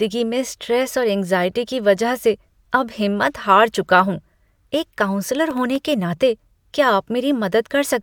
में स्ट्रेस और एंग्ज़ाइटी की वजह से अब हिम्मत हार चुका हूँ, एक काउंसलर होने के नाते, क्या आप मेरी मदद कर